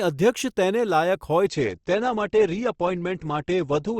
અધ્યક્ષ તેને લાયક હોય છે તેના માટે રીએપોઇન્ટમેન્ટ માટે એક વધુ